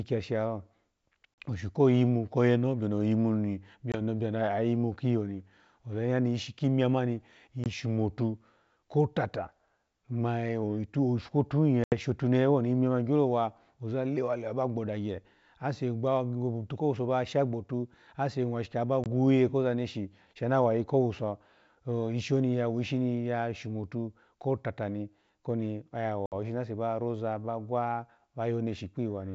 kigyashi lalo oyeneho nighowo kpa wa ni ya showoni gyogyela ozani ya ni eshi kimiya mani ki shomuto kotata ipu kotohi nya shotanehe owoni imiya mani gyowa ozalewa bagbagye, ase kwashi ka aba gwiwiye ba wayi kowuso aselewa lewa ba goboto kowuso ba shagbo to shini ana wayi kowuso ishi oni ya shomuto kotata koni oya ishi ase ba roza kpiyiwani.